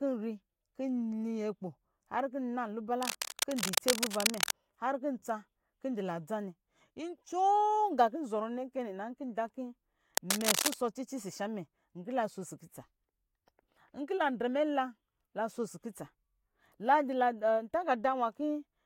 ri ki ini hyɛ kpo rkina lubala kin ndi itse vuva mɛ har kin ndila dzanɛ ncoo gā ki nzɔrɔ nɛ kɛnɛ na nki nda kimɛ hishɔ cicisi sha mɛ nki la so ki kutsa, nki la drɛ mɛ nla nki la so si kutsa ladi ntakada nwa ki